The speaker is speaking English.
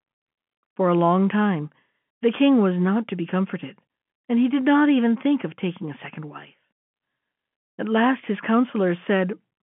For a long time, the king was not to be comforted and he did not even think of taking a second wife. At last his counselors said,